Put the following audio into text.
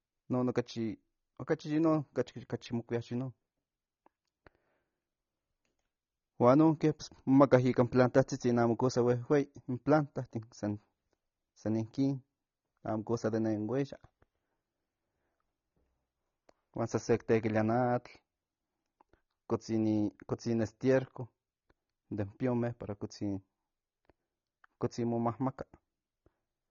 in non okachi yin non okachi mo kuia yin non huan in nokse mokaka ika in plantatsitsi amo kosa huehuei in plantatin san inkon amo kosa de nen hueya huan san sek temilia in atl cotsin estierco den piome para kotsin mo mamaka